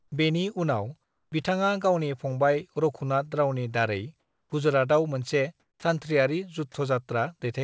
"बेनि उनाव, बिथांङा गावनि फंबाय रघुनाथ रावनि दारै गुजरातआव मोनसे सानथ्रिआरि युद्धयात्रा